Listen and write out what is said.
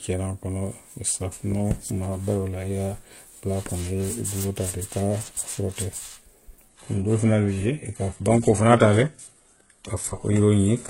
keeraŋo kono. i ye saafinoo maa bayoo la i ye a bula a kono, i ye i buloo taa teŋ i ka a forotee. Duŋ doolu fanaŋ bi jee i ka bankoo taa le. taa fo ka yiroo ňiŋ